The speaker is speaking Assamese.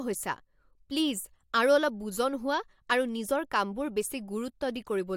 হৈছা! প্লিজ আৰু অলপ বুজন হোৱা আৰু নিজৰ কামবোৰ বেছি গুৰুত্ব দি কৰিবলৈ